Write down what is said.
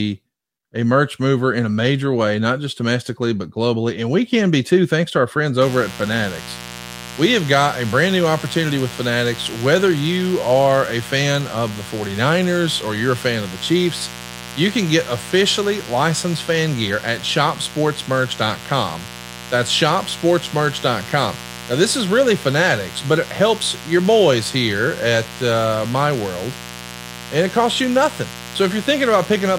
a merch mover in a major way, not just domestically but globally, and we can be too, thanks to our friends over at Fanatics. We have got a brand new opportunity with Fanatics. Whether you are a fan of the 49ers or you're a fan of the Chiefs, you can get officially licensed fan gear at shopsportsmerch.com. That's shopsportsmerch.com. Now, this is really Fanatics, but it helps your boys here at uh, My World, and it costs you nothing. So if you're thinking about picking up